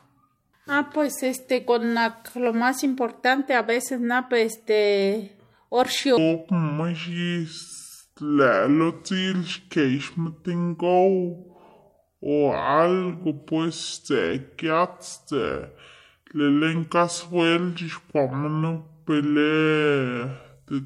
ah pues este guꞌn nak lo mas importante aveces nap este or xiobnama y lëꞌ lo dzil xkeꞌxma ti ngow o algo pues sdzëꞌ giat sdzëꞌ, lëꞌ lën kasuel c̲h̲uxkwaꞌma nup be lë diꞌtse